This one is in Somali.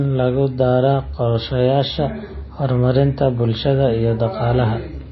lagu daraa qorshayaasha horumarinta bulshada iyo dhaqaalaha.